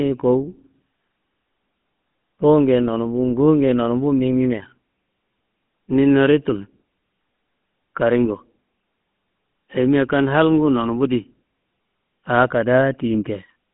niyi kowu fuwunge ye nonumbu ngawunge ye nonumbu migimea, niyi naditun karinguwo. Ayimia kan halngu nonumbuwa di awo kadaa tiyin te